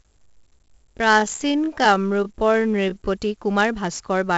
প্ৰাচীন কামৰূপৰ নৃপতি কুমাৰ ভাস্কৰ